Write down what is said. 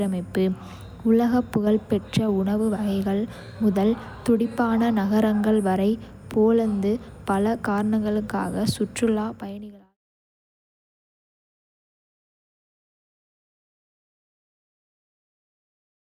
மறுசீரமைப்பு.உலகப் புகழ்பெற்ற உணவு வகைகள் முதல் துடிப்பான நகரங்கள் வரை, போலந்து பல காரணங்களுக்காக சுற்றுலாப் பயணிகளால் பாராட்டப்படுகிறது. இது இயற்கை எழில் கொஞ்சும் இயற்கை காட்சிகள், வசீகரிக்கும்